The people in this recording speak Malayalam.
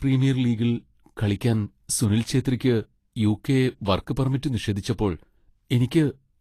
പ്രീമിയർ ലീഗിൽ കളിക്കാൻ സുനിൽ ഛേത്രിക്ക് യു.കെ. വർക്ക് പെർമിറ്റ് നിഷേധിച്ചപ്പോൾ എനിക്ക്